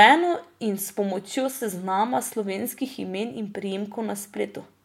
zvenu in s pomočjo seznama slovenskih imen in priimkov na spletu.